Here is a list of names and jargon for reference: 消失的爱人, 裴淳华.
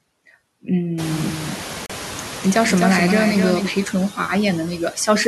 嗯，那叫什么来着？那个裴淳华演的那个《消失